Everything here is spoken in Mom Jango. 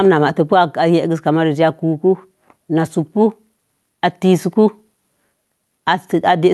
na matə puhu ayigin sə marore'a zi ā kuhuku na su'kə pu atisuku